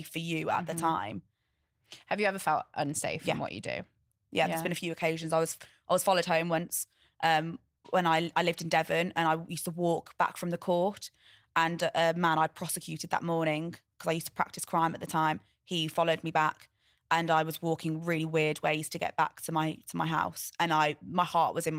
for you at mm-hmm. the time. Have you ever felt unsafe yeah. in what you do? Yeah, yeah, there's been a few occasions. I was I was followed home once um, when I, I lived in Devon and I used to walk back from the court. And a man I prosecuted that morning because I used to practice crime at the time, he followed me back and I was walking really weird ways to get back to my to my house, and I my heart was in my